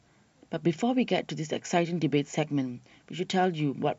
but before we get to this exciting debate segment we should tell you what